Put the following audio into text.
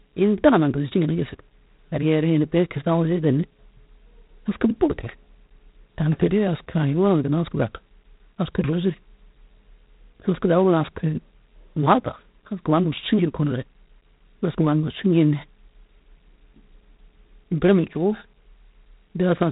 ini tama ciiŋa ginna gisigi. Haliyar ini kuri kisi taŋoo sîri danni aski bur gal tan toore aski hayiwan ginnar aski dagir aski rôzure aski daguru na aski maar aski maar musujin konore aski maar musujini birima cuu digana